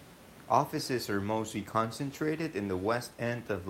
Offices are mostly concentrated in the west end of